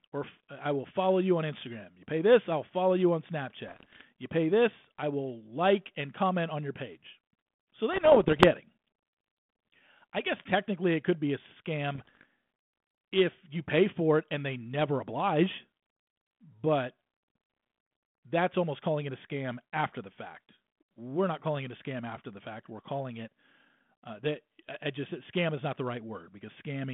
or f- I will follow you on Instagram. You pay this, I'll follow you on Snapchat. You pay this, I will like and comment on your page. So they know what they're getting. I guess technically it could be a scam if you pay for it and they never oblige, but that's almost calling it a scam after the fact we're not calling it a scam after the fact. We're calling it uh, that. I just scam is not the right word because scamming